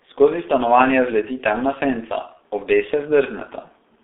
Skozi stanovanje zleti temna senca, obe se zdrzneta.